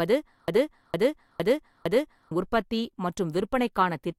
என்பது, உற்பத்தி மற்றும் விற்பனைக்கான